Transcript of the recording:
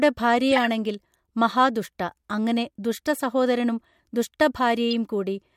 ഭാര്യയാണെങ്കിൽ മഹാദുഷ്ട അങ്ങനെ ദുഷ്ടസഹോദരനും ദുഷ്ടഭാര്യയും കൂടി